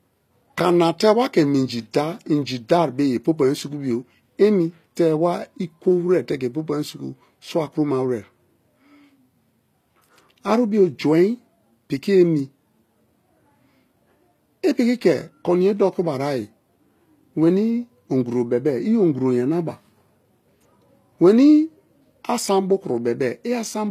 Kana te wake inji daribeye põpõ me sukubio emi te wa ikowere te ke popo me suku swakuromoiwere arubio juin piki emi i piki ke koniye doki bara-ayi weni onguro bebe-e i̱ onguro yanaba, weni asan bukuro bebe-e i̱ asan